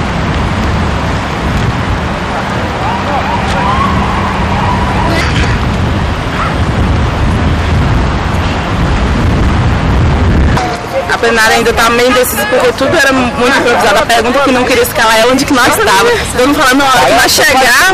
A plenária ainda está meio indecisa porque tudo era muito improvisado. A pergunta que não queria ficar lá é onde que nós estávamos. Todo mundo fala, na hora que nós chegar,